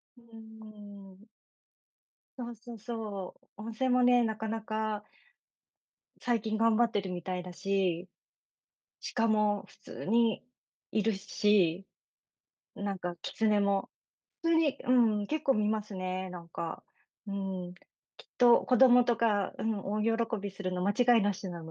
うーん。そうそうそう。温泉もね、なかなか最近頑張ってるみたいだし、鹿も普通にいるし、なんか狐も普通に、うん、結構見ますね。なんか、うん、きっと子供とか、うん、大喜びするの間違いなしなの